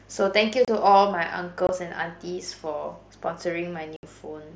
so thank you to all my uncles and aunties for sponsoring my new phone